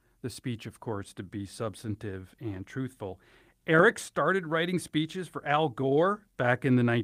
the speech, of course, to be substantive and truthful. Eric started writing speeches for Al Gore back in the